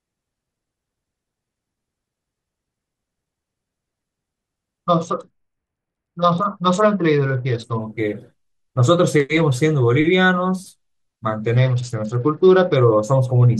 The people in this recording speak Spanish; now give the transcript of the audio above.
No, so- no, so- no solo entre ideologías, como que nosotros seguimos siendo bolivianos, mantenemos este, nuestra cultura, pero somos comunistas,